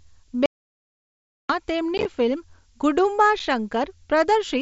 બે ચારમાં તેમની ફિલ્મ 'ગુડુમ્બા શંકર' પ્રદર્શિત